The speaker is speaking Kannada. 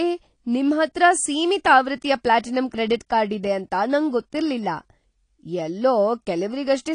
ನಿಮ್ಹತ್ರ ಸೀಮಿತ ಆವೃತ್ತಿಯ ಪ್ಲಾಟಿನಂ ಕ್ರೆಡಿಟ್ ಕಾರ್ಡ್ ಇದೆ ಅಂತ ನಂಗೊತ್ತಿರ್ಲಿಲ್ಲ. ಎಲ್ಲೋ ಕೆಲವ್ರಿಗಷ್ಟೇ